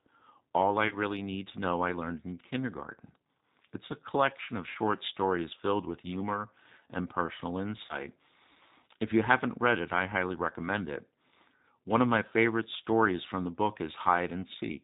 All I Really Need to Know I Learned in Kindergarten. It's a collection of short stories filled with humor and personal insight. If you haven't read it, I highly recommend it. One of my favorite stories from the book is Hide and Seek,